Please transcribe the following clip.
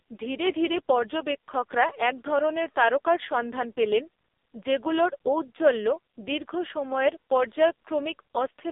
ধীরে ধীরে পর্যবেক্ষকরা এক ধরনের তারকার সন্ধান পেলেন, যেগুলোর ঔজ্জ্বল্য দীর্ঘ সময়ের পর্যায়ক্রমিক অস্থিরতার